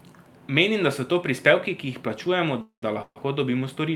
Menim, da so to prispevki, ki jih plačujemo, da lahko dobimo storitve.